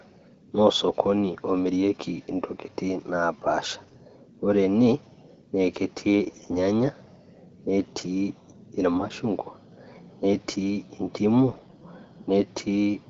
naa osokoni omirieki intokitin naapasha ore ene nee eketii inyanya netii irmashungwa netii indimu netii